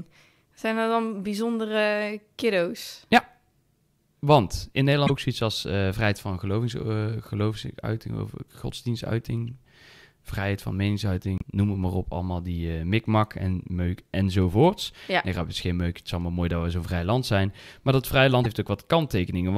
Zijn er dan bijzondere kiddo's? Ja, want in Nederland we ook zoiets als eh, vrijheid van gelovings, uh, eh, geloofsuiting of godsdienstuiting. Vrijheid van meningsuiting, noem het maar op, allemaal die uh, mikmak en meuk enzovoorts. Ja. Nee, het is geen meuk, het is allemaal mooi dat we zo'n vrij land zijn. Maar dat vrij land heeft ook wat kanttekeningen,